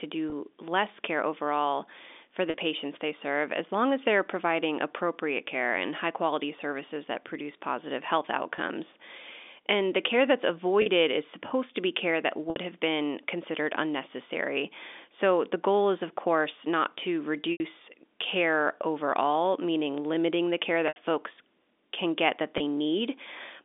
to do less care overall for the patients they serve as long as they're providing appropriate care and high quality services that produce positive health outcomes. And the care that's avoided is supposed to be care that would have been considered unnecessary. So the goal is, of course, not to reduce care overall, meaning limiting the care that folks can get that they need,